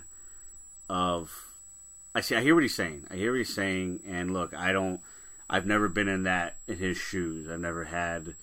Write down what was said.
of. I see. I hear what he's saying. I hear what he's saying. And look, I don't. I've never been in that in his shoes. I've never had.